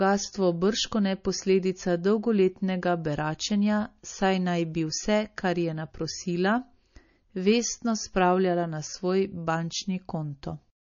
bogastvo bržkone posledica dolgoletnega beračenja, saj naj bi vse, kar je naprosila, vestno spravljala na svoj bančni konto.